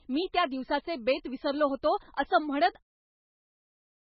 मी त्या दिवसाचे बेत विसरलो होतो असं म्हणत आरडाओरडा केला त्यानं.